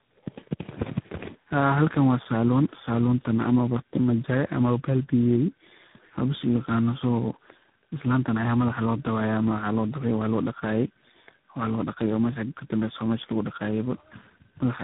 Haa halkan waa saloon, saloontan amaba tima jare amaba balb yeri hadba sidhu u yaqano soo. Islantan ayaa madaxa lo dabayaa, madaxa aya lodabay waa lo daqaye waa lodaqaay oo mesha kadanbeso waa meshaa lagu daqayebo madaxa